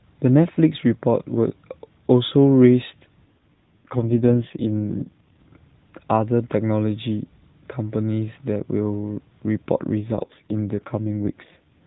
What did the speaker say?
the Netflix report will also raised confidence in other technology companies that will report results in the coming weeks